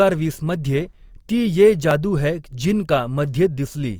वीस मध्ये ती ये जादू है जिन का मध्ये दिसली.